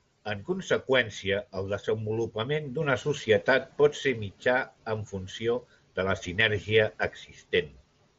En conseqüència, el desenvolupament d'una societat pot ser mitjà en funció de la sinergia existent.